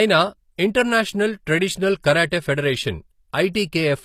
ఆయన international traditional karate federation, ఐటికేఎఫ్ను